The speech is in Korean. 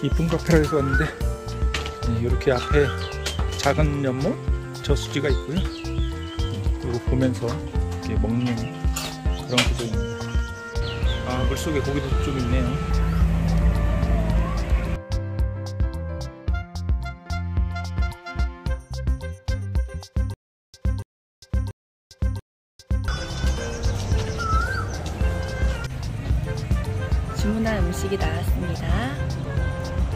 이쁜 카페라에서 왔는데 이렇게 예, 앞에 작은 연못 저수지가 있고요 그리 보면서 이렇게 먹는 그런 구조입니다 아 물속에 고기도 좀 있네요 주문한 음식이 나왔습니다.